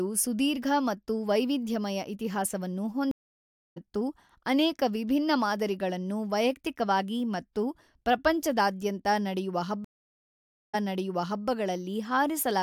ಸುದೀರ್ಘ ಮತ್ತು ವೈವಿಧ್ಯಮಯ ಇತಿಹಾಸವನ್ನು ಹೊಂದಿವೆ ಮತ್ತು ಅನೇಕ ವಿಭಿನ್ನ ಮಾದರಿಗಳನ್ನು ವೈಯಕ್ತಿಕವಾಗಿ ಮತ್ತು ಪ್ರಪಂಚದಾದ್ಯಂತ ನಡೆಯುವ ಹಬ್ಬಗಳಲ್ಲಿ ಹಾರಿಸಲಾಗುತ್ತದೆ.